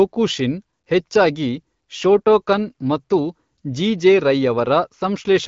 Kyokushin ಹೆಚ್ಚಾಗಿ Shotokan ಮತ್ತು ಜಿಜೆ ರೈಯವರ